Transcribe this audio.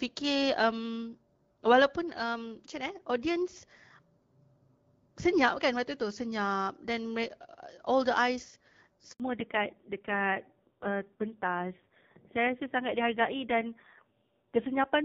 fikir um, walaupun um, macam mana, eh, audience senyap kan waktu tu, senyap. Dan uh, all the eyes semua dekat dekat uh, pentas. Saya rasa sangat dihargai dan kesenyapan